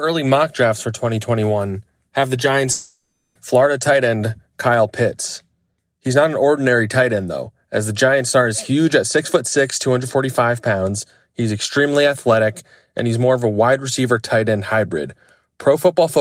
early mock drafts for 2021 have the Giants Florida tight end Kyle Pitts. He's not an ordinary tight end, though, as the giant star is huge at 6'6, 245 pounds. He's extremely athletic, and he's more of a wide receiver tight end hybrid. Pro Football